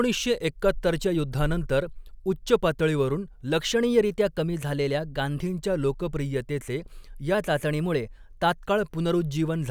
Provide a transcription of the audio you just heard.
एकोणीसशे एक्कात्तरच्या युद्धानंतर उच्च पातळीवरून लक्षणीयरीत्या कमी झालेल्या गांधींच्या लोकप्रियतेचे या चाचणीमुळे तात्काळ पुनरुज्जीवन